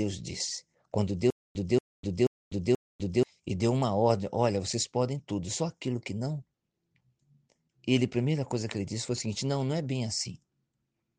Deus disse. Quando Deus e deu uma ordem, olha, vocês podem tudo, só aquilo que não. Ele, a primeira coisa que ele disse foi o seguinte: não, não é bem assim.